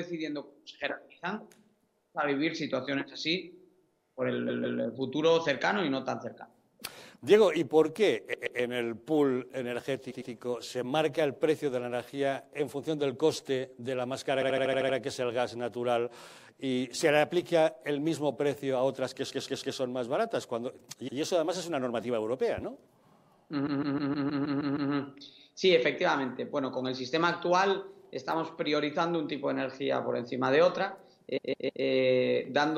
decidiendo se jerarquizan para vivir situaciones así por el futuro cercano y no tan cercano. Diego, ¿y por qué en el pool energético se marca el precio de la energía en función del coste de la más cara que es el gas natural y se le aplica el mismo precio a otras que son más baratas? Cuando... Y eso además es una normativa europea, ¿no? Sí, efectivamente. Bueno, con el sistema actual estamos priorizando un tipo de energía por encima de otra, eh, dando